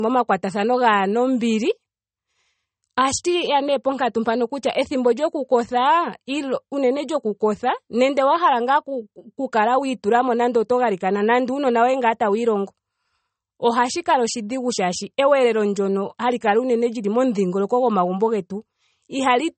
momakwatathano gaana ombili. ohashiya nee ponkatu mpano kutya ethimbo lyoku kotha ilo- unene lyoku kotha. nenge ngaa wa hala oku kala wiitulamo nando oto galikana. nando uunona woye ngaa tawu ilongo. ohashi kala oshidhigu shaashi ewelelo ndyoka hali kala unene lili momudhingoloko gomagumbo getu. ihali